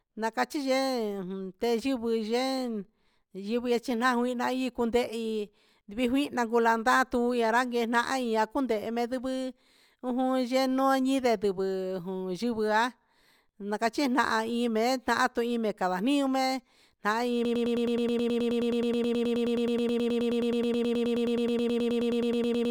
na cachi yee te nivɨ yeen ivɨ jihna ii cun ndehi vijihna cui landatu je ran guee nahan cundehe maan siguɨ yu ivɨ ra na cachi nahan ii mee nahan mee cava nime tahan ini